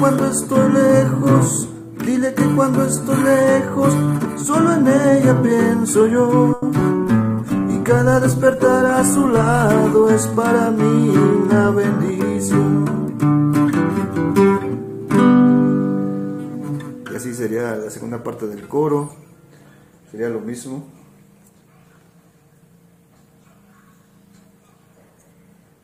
cuando estoy lejos, dile que cuando estoy lejos, solo en ella pienso yo. Y cada despertar a su lado es para mí una bendición. Y así sería la segunda parte del coro sería lo mismo.